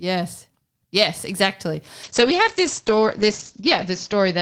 Yes, yes, exactly. So we have this story, this yeah, this story that